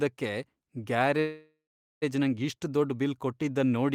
ಮಾಡಿದ್ದಕ್ಕೆ ಗ್ಯಾರೇಜ್ ನಂಗ್ ಇಷ್ಟ್ ದೊಡ್ ಬಿಲ್ ಕೊಟ್ಟಿದ್ದನ್ ನೋಡಿ